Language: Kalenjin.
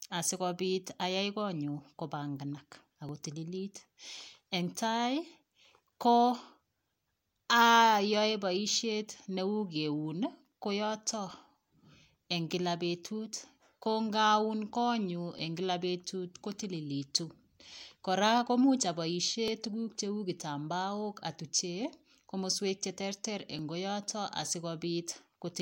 asikopit ayai konyu kobanganak ako tililit eng tai ko ayoe boishet neu keun koyoto eng Kila betut ko ngaun konyu eng Kila betut kotililitu kora komuch aboishen tukuk cheu kitambaok atuche komoswek cheterter eng koyoto asikopit